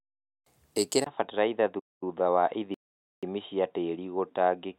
Ĩkĩra bataraitha thutha wa ithimi cia tĩri gũtangĩkĩra